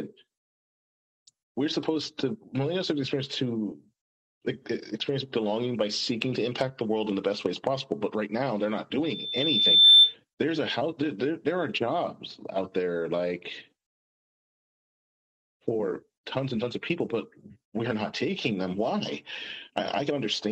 we're supposed to millennials have experienced experience to experience belonging by seeking to impact the world in the best ways possible. But right now, they're not doing anything. There's a house. There, there are jobs out there like for tons and tons of people, but we're not taking them. Why? I, I can